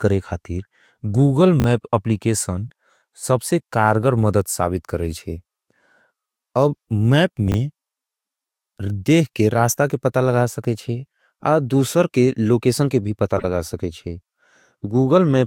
करे खातीर, सबसे कारगर मदद सावित करेजे। अब मैप में देख के रास्ता के पता लगा सकेजे और दूसर के लोकेशन के भी पता लगा सकेजे। Google map